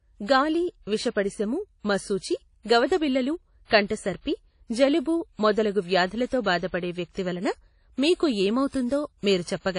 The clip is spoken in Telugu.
గాలి విషపడిశము, మశూచి, గవదబిళ్ళలు, కంఠసర్పి, జలుబు మొదలగు వ్యాధులతో బాధపడే వ్యక్తి వలన మీకు ఏమవుతుందో మీరు